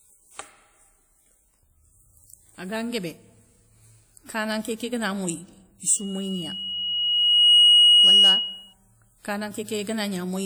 A ganguébé, kananké ké gana moyi, issou moyina wala kananké ké gana gna